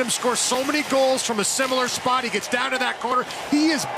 him score so many goals from a similar spot. He gets down to that corner. He is